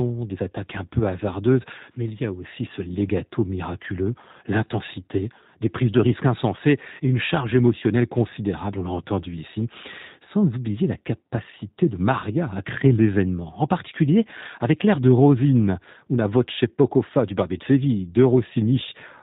des attaques un peu hasardeuses mais il y a aussi ce legato miraculeux, l'intensité, des prises de risques insensées et une charge émotionnelle considérable, on l'a entendu ici, sans oublier la capacité de Maria à créer l'événement, en particulier avec l'air de Rosine, ou la voce chez Pocofa du Barbier de Séville, de Rossini,